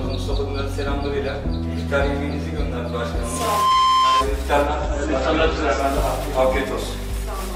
Mustafa selamlarıyla iftar yemeğinizi gönderdi başkanımız. Sağ olun. Hayırlı iftarlar. Hayırlı iftarlar. Afiyet olsun.